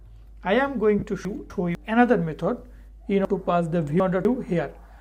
I am going to show you another method in order to pass the view here.